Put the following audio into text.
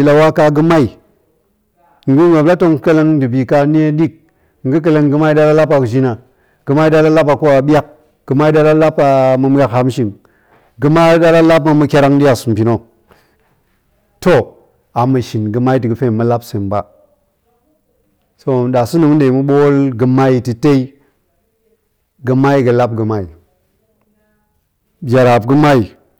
la wa ka ga̱mai, nga̱ muop la tong kelleng nda̱bi ka nie ɗik, nga̱ kelleng ga̱mai ɗa la lap a jin ga̱mai ɗa la lap a kwa ɓiak ga̱mai ɗa la lap a ma̱miak a hamshing, ga̱mai ɗa la lap a ma̱kya rangɗias mpin ho, toh a mma̱shin ga̱mai ta̱ ga̱fe tong ma̱lap sem ba, toh nɗasa̱na̱ ma̱ɗe tong ma̱ ɓool ga̱mai yi ta̱tei, ga̱mai ga̱lap ga̱mai, jaraap ga̱mai